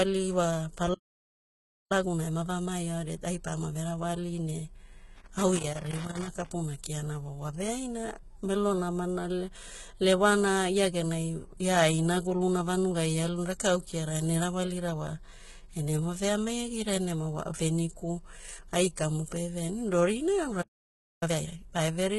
wa Palaguna eve maaiao that ai pama verawali ne au wa ia aririwa ana kiana wa waveaina. Melo namana, lewana ia genai ia ae inaguluna, vanugai ealuna, rakau kiara ene rawalira wa, enema veamai agira enema veniku. Ai kamu pe eveaina, rorinai veairai, pae